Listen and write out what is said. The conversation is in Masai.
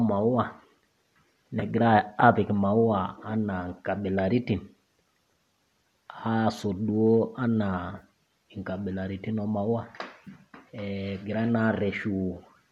maua negira apik imaua anaa inkabilaritin aasot duoo enaa inkabilaritin oo maua egirai naa arreshu